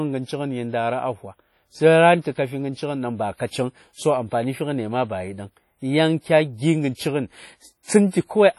gən cighən yi nda:ra a vwa. Yən tu ka gi: gən cighən ɗaŋ ba ka ciŋ, to amfani fighənes ma ba yi ɗaŋ. n ya:n kya gi: gan cighən, tsəni kawai